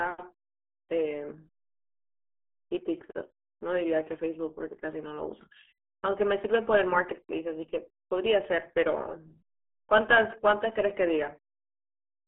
eh, y TikTok. No diría que Facebook porque casi no lo uso. Aunque me sirve por el marketplace, así que podría ser, pero ¿cuántas, cuántas crees que diga?